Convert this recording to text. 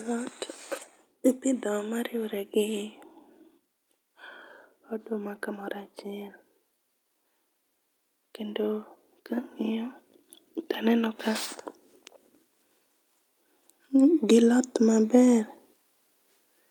Alot ipidho moriwore gi oduma kamoro achiel. Kendo ka ang'iyo to aneno ka giloth maber.